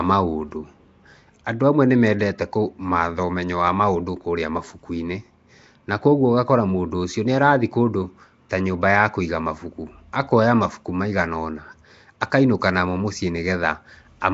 maũndũ, andũ amwe nĩ mendete kũmatha ũmenyo wa maũndũ kũrĩa mabuku-inĩ, na kũoguo ũgakora mũndũ ũcio nĩ arathiĩ ta nyũmba ya kũiga mabuku, akoya mabuku maigana ona akainũka namo mũciĩ nĩgetha